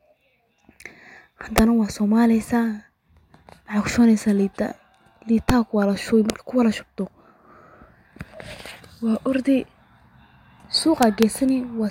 hadana waa somaleysa maxaaa kushuwaneysa lita, liita aya kuwadhashuwi marka kushubto waa ordi suqa aya gesaneysa waa